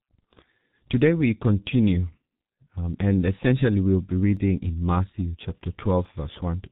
Today we continue, um, and essentially we'll be reading in Matthew chapter 12, verse 1 to